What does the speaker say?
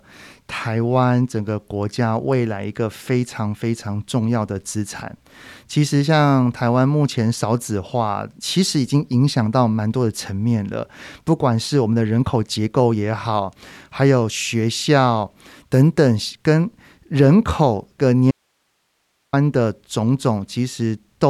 台湾整个国家未来一个非常非常重要的资产，其实像台湾目前少子化，其实已经影响到蛮多的层面了，不管是我们的人口结构也好，还有学校等等跟人口跟年关的种种，其实